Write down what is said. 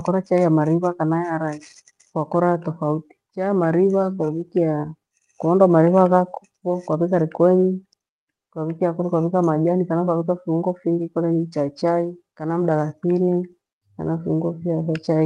kola chai ya mariva kana ya rangi kwakora tofauti chai ya mariva kwavikia kwaondoa maviva ghafa kwavika nikonya kwavika kari kwanka majani kana kwanka fiungo fingi kole mchaichai, kana mdalathini kana fiungo fya fyachai